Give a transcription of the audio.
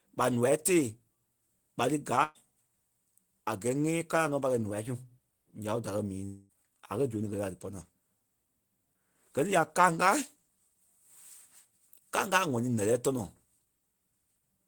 ɓa noa tée ɓa lí gaa a gɛɛ nyɛ̃́ɛ kala nɔ pai kɛi noa su, nya ɓé da kɛ mii A kɛ̀ zônii gɛ́ lí la dí pɔ́-naa. Gɛ ni ya kaŋ kâa. Kaŋ kaa a ŋ̀ɔnii ǹɛ́lɛɛ tɔnɔ.